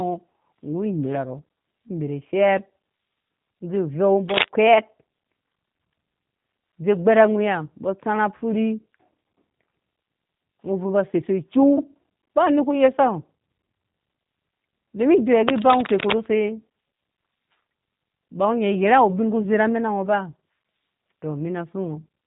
nggu imerharɔ merh ifɛr zu vɛu mbɔ kwɛr dze gbɛrawhi nga mbɔ tsãrhã furhi ngɔ bvui ba seisu cuu ba nerh ku yesa ngɔ domin idoi nga kiba ngɔ sei korhu se ba nggɔ nya ighɛra wu ubin kuze na mɛna ngɔ ba tɔh minasu ngo.